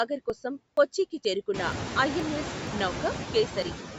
సాగర్ కోసం కొచ్చికి చేరుకున్నఐఎన్ఎస్ నౌక కేసరి